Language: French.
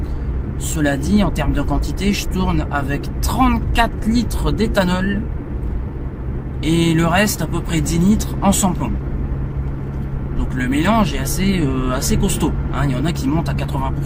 Cela dit, en termes de quantité, je tourne avec 34 litres d'éthanol et le reste à peu près 10 litres en sans donc le mélange est assez, euh, assez costaud. Hein, il y en a qui montent à 80%,